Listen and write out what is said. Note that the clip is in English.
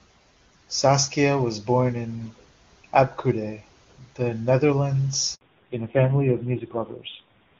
Saskia was born in Abcoude, the Netherlands in a family of music lovers.